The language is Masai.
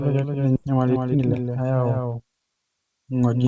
etayioloki ake ninye inyamalitin ile nayau eng'ojini